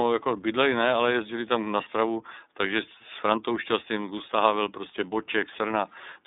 jako bydleli ne, ale jezdili tam na stravu, takže s Frantou Šťastným, Gusta Havel, prostě Boček, Srna,